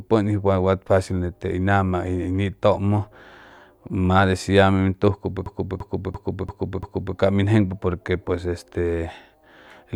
poj wa facil ntele gamo y nj tumo mas de shi yomoj min jojcuj min jejpa porque pues este